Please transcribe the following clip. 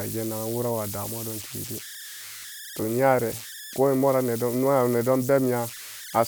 wora wadamuwa doon tebe dim weyan ga kori moranga nma nedon beb nyan a